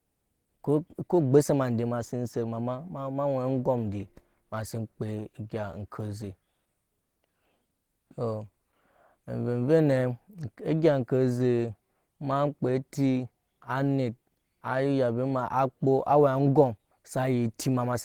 ko gbose ema we aŋgom enge ema si kpaa oŋke eze ema kpaa eti anit a yabe ema a we aŋgɔm sa ya eti m ema si